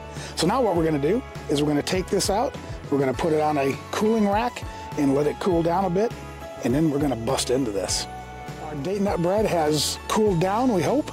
So now what we're gonna do is we're gonna take this out, we're gonna put it on a cooling rack and let it cool down a bit, and then we're gonna bust into this. Our date nut bread has cooled down, we hope,